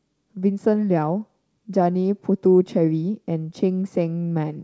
Vincent Leow Janil Puthucheary and Cheng Tsang Man